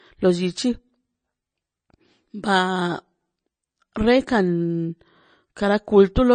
lo llichi ba rekan kara kulton